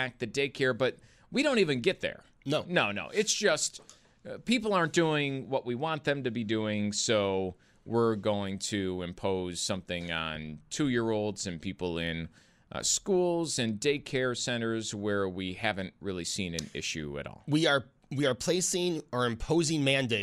the daycare. But we don't even get there. No. No, no. It's just uh, people aren't doing what we want them to be doing. So we're going to impose something on two year olds and people in. Uh, schools and daycare centers where we haven't really seen an issue at all. We are we are placing or imposing mandates